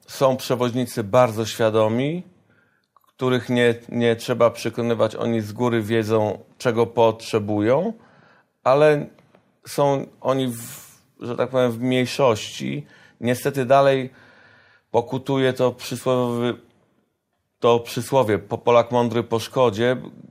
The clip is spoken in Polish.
Są przewoźnicy bardzo świadomi, których nie, nie trzeba przekonywać, oni z góry wiedzą, czego potrzebują, ale są oni, w, że tak powiem, w mniejszości. Niestety dalej pokutuje to przysłowie, to przysłowie Polak mądry po szkodzie